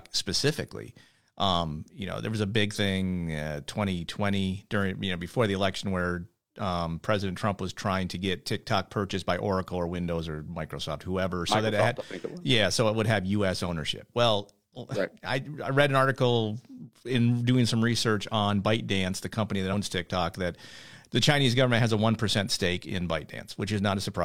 specifically. Um, you know, there was a big thing uh, 2020 during you know before the election where um, President Trump was trying to get TikTok purchased by Oracle or Windows or Microsoft, whoever, so Microsoft, that it had, it yeah, so it would have U.S. ownership. Well, right. I, I read an article in doing some research on ByteDance, the company that owns TikTok, that the Chinese government has a 1% stake in ByteDance, which is not a surprise.